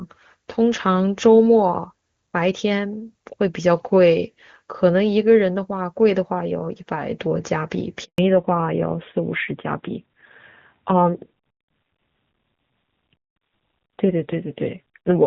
通常周末白天会比较贵，可能一个人的话，贵的话也要一百多加币，便宜的话也要四五十加币。嗯。对对对对对，那我